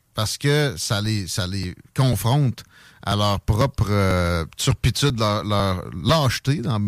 parce que ça les, ça les confronte à leur propre euh, turpitude, leur, lâcheté dans